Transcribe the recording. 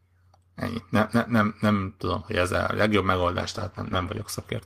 ennyi. Nem, nem, nem, nem tudom, hogy ez a legjobb megoldás, tehát nem, nem vagyok szakértő